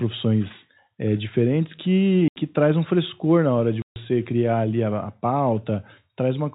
profissões é, diferentes que, que traz um frescor na hora de você criar ali a, a pauta, traz uma